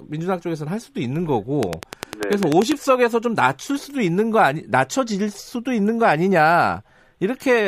민주당 쪽에서는 할 수도 있는 거고 네. 그래서 50석에서 좀 낮출 수도 있는 거 아니 낮춰질 수도 있는 거 아니냐 이렇게